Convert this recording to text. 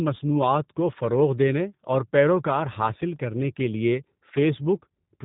مصنوعات کو فروغ دینے اور پیروکار حاصل کرنے کے لیے فیسبک،